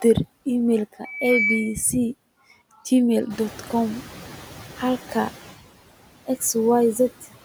dir iimayl a.b.c gmail dot com halki xyz